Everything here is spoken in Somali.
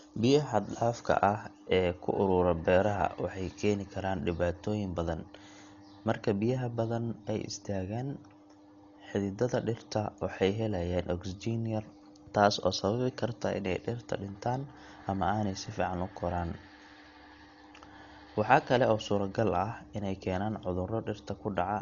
Biyaha xad-dhaafka ah ee ku urura beeraha waxay keeni karaan dhibaatooyin badan. Marka biyaha badan ay istaagaan, xididdada dhirta waxay heleyaan oksijiin yari, taas oo sababi karta inay dhirta dhintaan ama aanay si fiican u koraan. Waxa kale oo suuragal ah inay keenaan cudurro dhirta ku dhaca